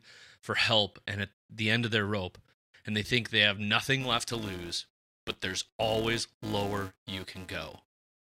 for help, and at the end of their rope, and they think they have nothing left to lose, but there's always lower you can go.